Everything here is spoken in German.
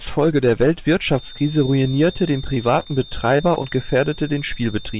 Folge der Weltwirtschaftskrise ruinierte den privaten Betreiber und gefährdete den Spielbetrieb.